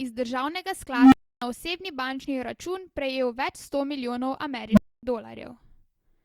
iz državnega na osebni bančni račun prejel več sto milijonov ameriških dolarjev.